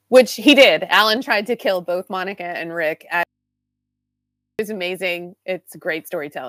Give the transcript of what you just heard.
which he did alan tried to kill both monica and rick at was amazing it's great storytelling